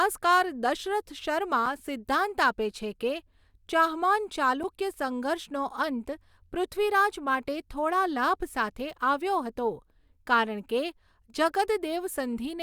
ઇતિહાસકાર દશરથ શર્મા સિદ્ધાંત આપે છે કે ચાહમાન ચાલુક્ય સંઘર્ષનો અંત પૃથ્વીરાજ માટે થોડા લાભ સાથે આવ્યો હતો, કારણ કે જગદદેવ સંધિને